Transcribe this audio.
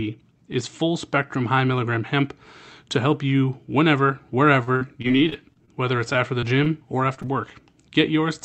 is full spectrum high milligram hemp to help you whenever, wherever you need it, whether it's after the gym or after work. Get yours